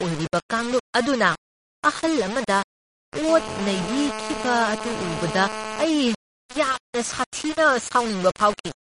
ꯑꯣꯏꯔꯤꯕ ꯀꯥꯡꯂꯨꯞ ꯑꯗꯨꯅ ꯑꯍꯜ ꯑꯃꯗ ꯑꯣꯠ ꯅꯩꯕꯤꯈꯤꯕ ꯑꯗꯨ ꯎꯕꯗ ꯑꯩ ꯌꯥꯝꯅ ꯁꯥꯊꯤꯅ ꯁꯥꯎꯅꯤꯡꯕ ꯐꯥꯎꯈꯤ꯫